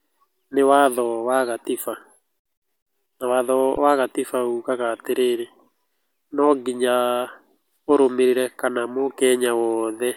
nĩ watho wa gatiba. Watho wa gatiba ugaga atĩrĩrĩ, nonginya mũrũmĩrĩre, kana mũkenya wothe